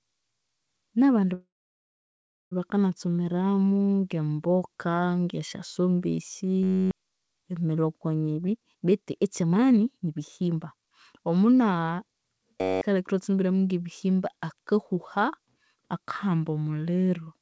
nabandi bakanatsumbiramu ngemboka ngesyasombe esi, emilokonye eyi betu ekyamani nibihimba. Omunagha, ekyikaleka ithwatsumbiramu ngebihimba akahuha akahamba omuliro